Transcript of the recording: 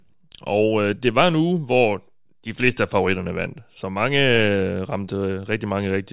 og øh, det var en uge, hvor de fleste af favoritterne vandt. Så mange øh, ramte øh, rigtig mange rigtigt,